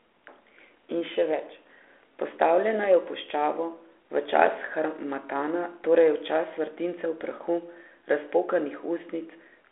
In še več, postavljena je v puščavo, v čas harmatana, torej v čas vrtincev prahu, razpokanih ustnic,